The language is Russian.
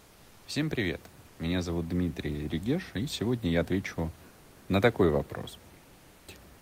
Всем привет! Меня зовут Дмитрий Регеш, и сегодня я отвечу на такой вопрос.